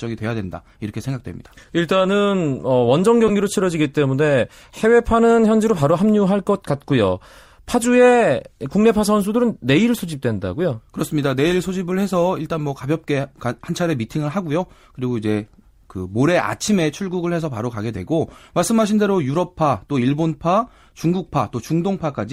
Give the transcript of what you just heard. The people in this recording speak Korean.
결정이 돼야 된다 이렇게 생각됩니다. 일단은 어, 원정 경기로 치러지기 때문에 해외파는 현지로 바로 합류할 것 같고요. 파주에 국내파 선수들은 내일 소집된다고요? 그렇습니다. 내일 소집을 해서 일단 뭐 가볍게 한 차례 미팅을 하고요. 그리고 이제 그 모레 아침에 출국을 해서 바로 가게 되고 말씀하신 대로 유럽파 또 일본파 중국파 또 중동파까지